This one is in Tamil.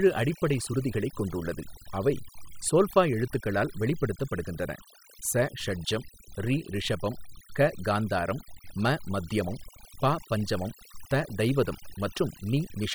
அடிப்படை சுருதிகளைக் கொண்டுள்ளது, அவை சோல்ஃபா எழுத்துக்களால் வெளிப்படுத்தப்படுகின்றன, ஸ ஷட்ஜம், ரி ரிஷபம், க காந்தாரம், ம மத்யமம், பா பஞ்சமம், த தைவதம் மற்றும் நி